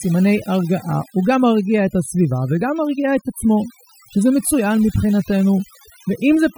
בסימני הרגעה, הוא גם מרגיע את הסביבה וגם מרגיע את עצמו, שזה מצוין מבחינתנו. ואם זו